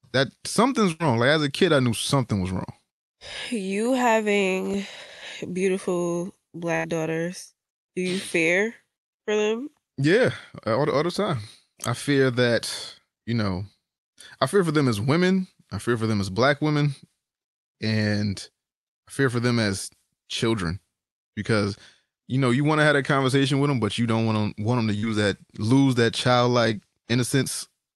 That something's wrong. Like as a kid, I knew something was wrong. You having beautiful black daughters, do you fear for them? Yeah, all the, all the time. I fear that you know, I fear for them as women. I fear for them as black women. And I fear for them as children because, you know, you want to have a conversation with them, but you don't want to want them to use that, lose that childlike innocence